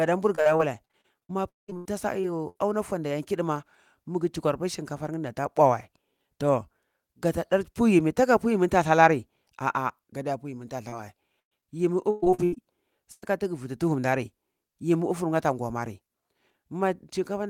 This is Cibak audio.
gada bur gada wuləi mapur yimitasa yo auna fodu ni iya nkiəu ma gir jigwar pur shinkafanda ta bua wəi, to gala dar pui yimi taga pui yimi tatha wəi yimu utuuti saka tug vutu tuhum dari yumir ufunye ta ngomari, ma shikafan